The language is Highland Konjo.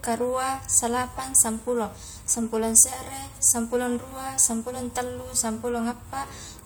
karua, salapang, sampulo, sampulong sere, sampulong rua, sampulong tallu, sampulong appa,